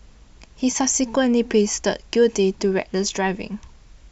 he subsequently please the guilty to reckless driving